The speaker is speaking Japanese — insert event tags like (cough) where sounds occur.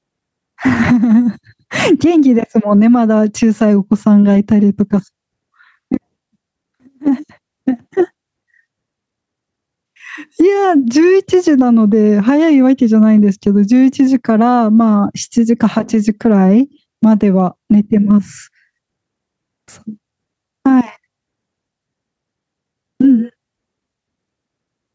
(laughs) 元気ですもんね。まだ小さいお子さんがいたりとか。いや、11時なので、早いわけじゃないんですけど、11時から、まあ、7時か8時くらいまでは寝てます。はい。うん、